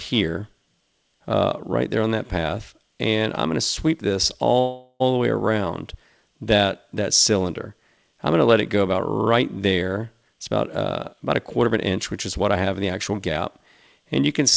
here, uh, right there on that path, and I'm going to sweep this all the way around that, that cylinder. I'm going to let it go about right there it's about, uh, about a quarter of an inch, which is what I have in the actual gap. And you can